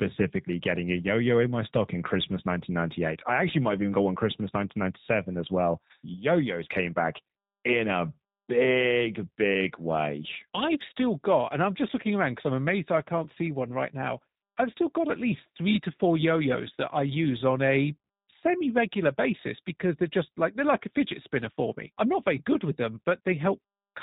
specifically getting a yo-yo in my stocking Christmas 1998. I actually might have even got one Christmas 1997 as well. Yo-yos came back in a big big way. I've still got and I'm just looking around cuz I'm amazed I can't see one right now. I've still got at least three to four yo-yos that I use on a semi-regular basis because they're just like they're like a fidget spinner for me. I'm not very good with them, but they help